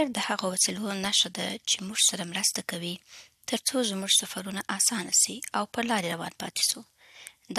د هغو وسیلو نښه ده چې موږ سره مرسته کوي، ترڅو زموږ سفرونه اسانه سي او پر لارې روان پاتې سو.